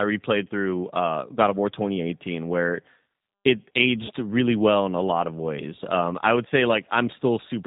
replayed through uh, God of War 2018, where it aged really well in a lot of ways. Um, I would say, like, I'm still super